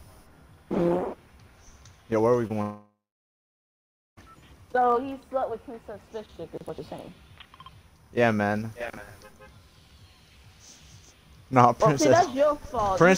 Yeah, where are we going? So he slept with Princess Fishstick, is what you're saying. Yeah, man. Yeah, man. Nah, Princess. Oh, see, that's your fault.